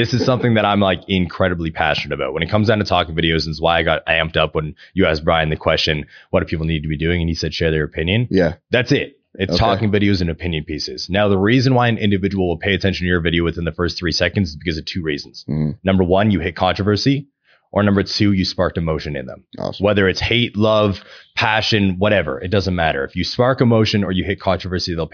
this is something that I'm like incredibly passionate about when it comes down to talking videos. And it's why I got amped up when you asked Brian the question, what do people need to be doing? And he said, share their opinion. Yeah. That's it. It's okay. talking videos and opinion pieces. Now, the reason why an individual will pay attention to your video within the first three seconds is because of two reasons. mm Number one, you hit controversy, or number two, you sparked emotion in them. Awesome. Whether it's hate, love, passion, whatever, it doesn't matter. If you spark emotion or you hit controversy, they'll